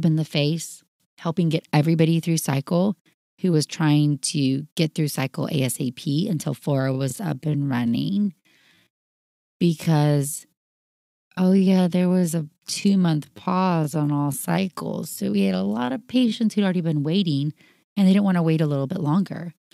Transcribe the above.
been the face helping get everybody through cycle who was trying to get through cycle ASAP until Fora was up and running because, oh, yeah, there was a two month pause on all cycles. So we had a lot of patients who'd already been waiting and they didn't want to wait a little bit longer.